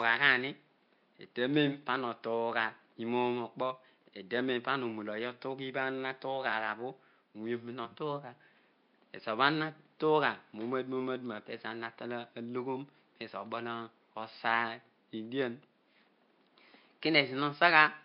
gha ghazii edianem pana otuugha imoom okpo eduanen parna oroula otuugha who ona na tuugha gha bho ove oni notuugha ezobho ana duugha obiaduna onaduna bho pezo ana naloghon ezo obol esa edian kuuezolo hosagha